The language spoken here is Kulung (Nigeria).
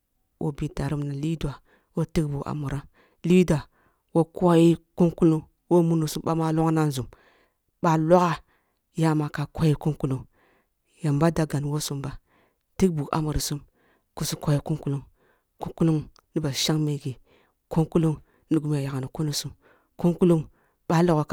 who ɓi tareh who minan liduah who tigh bugo a muram, liduah who koyi kun kullung who munisum ba mu loghna a nzum bwa a logha yama ka koyi kam kullung yamba da ganni wo sum ba, tik bugh a munsum ku su koyi kun kullung kun kullung nib a shangme gi kun kullung ni gimi ya yagh kuni sum kun kulung ba logho